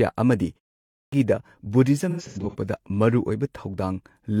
ꯑꯃꯗꯤ ꯈꯥꯒꯤꯗ ꯕꯨꯙꯤꯖꯝ ꯁꯟꯗꯣꯛꯄꯗ ꯃꯔꯨꯑꯣꯏꯕ ꯊꯧꯗꯥꯡ